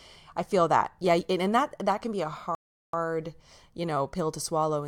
I feel that. Yeah, and that that can be a hard, you know, pill to swallow in